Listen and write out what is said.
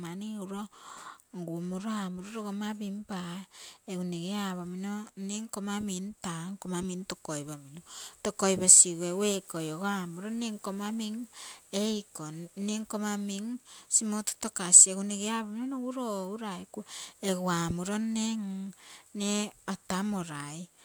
mani uro ngu muro amuro logomma mim paa egu nege apomino mne nkomma mim taa nkomma mim tokoipomino, tokoiposigu egu eikoi ogo amuro mne nkomma mim eiko. mne nkomma mim simoto tokasi, egu nge apomino noga lo ouraiku egu amuro mne atamorai.